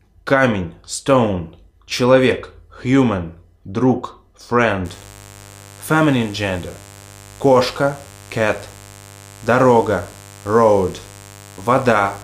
камень, stone, человек, human, друг, friend. Feminine gender – кошка, cat. Дорога, road. Вода,